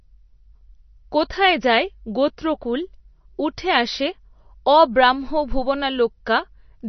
কোথায় যায় গোত্রকূল, উঠে আসে, আব্রহ্মভুবনাল্লোকা